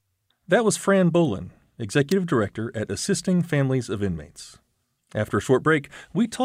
That was Fran Bolin, Executive Director at Assisting Families of Inmates. After a short break, we talk